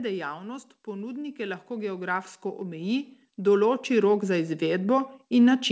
dejavnost, ponudnike lahko geografsko omeji, določi rok za izvedbo in način